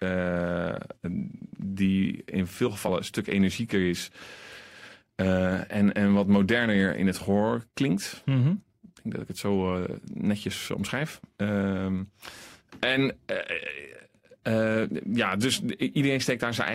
eh, eh, die in veel gevallen een stuk energieker is. en, en wat moderner in het gehoor klinkt. Mhm. Ik denk dat ik het zo netjes omschrijf. Ehm, en eh, ja, dus iedereen steekt daar zijn